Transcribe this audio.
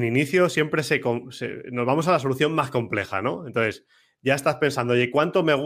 inicio siempre se, nos vamos a la solución más compleja, ¿no? Entonces, ya estás pensando, oye, ¿cuánto me,